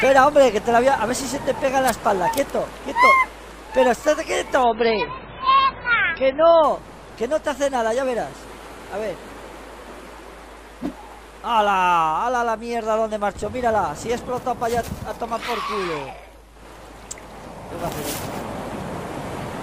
Espera, hombre, que te la voy a... ver si se te pega en la espalda. Quieto, quieto. Pero estate quieto, hombre. Que no. Que no te hace nada, ya verás. A ver. ¡Hala! ¡Hala la mierda donde marchó! ¡Mírala! Si explota para a tomar por culo. a